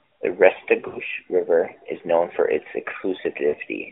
The Restigouche River is known for its exclusivity,